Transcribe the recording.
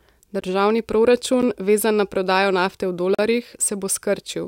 Državni proračun, vezan na prodajo nafte v dolarjih, se bo skrčil.